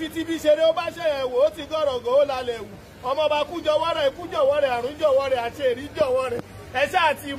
fi tv ṣeré ó bá ṣẹ̀yẹ̀ wò ó ti gọ̀rọ̀gọ̀ ó lálẹ́ wù ọmọọba kújọwọ́ rẹ̀ kújọwọ́ rẹ̀ àrúnjọwọ́ rẹ̀ àti èríjọwọ́ rẹ̀ ẹṣẹ́ àti